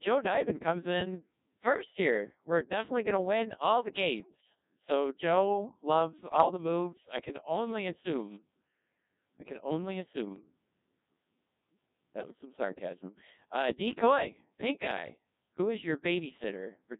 joe diamond comes in first here we're definitely going to win all the games so Joe loves all the moves. I can only assume. I can only assume. That was some sarcasm. Uh, decoy, pink eye. Who is your babysitter?